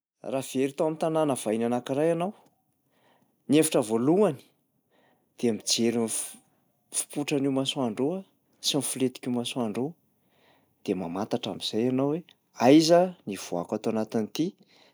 Raha very tao am'tanàna vahiny anankiray ianao, ny hevitra voalohany dia mijery ny f- ny fipotran'io masoandro io sy ny filentik'io masoandro io, de mamantatra am'zay ianao hoe aiza no hivoahako ato anatin'ity?